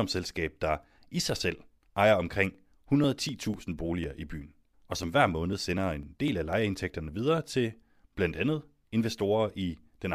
ejendomsselskab, der i sig selv ejer omkring 110.000 boliger i byen, og som hver måned sender en del af lejeindtægterne videre til blandt andet investorer i den